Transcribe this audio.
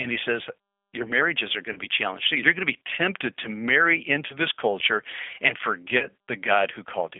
and he says, your marriages are going be challenged. You're going to be tempted to marry into this culture and forget the God who called you,